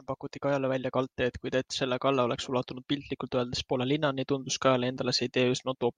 pakuti Kajale välja kaldteed, kuid et selle kalle oleks ulatunud piltlikult öeldes poole linnani, tundus Kajale endale see idee üsna